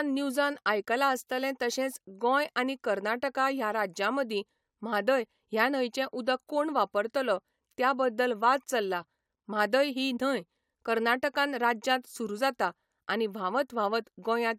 न्यूजान आयकलां आसतले तशेंच गोंय आनी कर्नाटका ह्या राज्यांमदी म्हादय ह्या न्हंयचे उदक कोण वापरतलो त्या बद्दल वाद चल्ला म्हादय ही न्हय कर्नाटकान राज्यांत सुरू जाता आनी व्हांवत व्हांवत गोंयांत